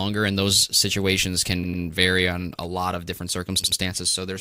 longer. And those situations can vary on a lot of different circumstances. So there's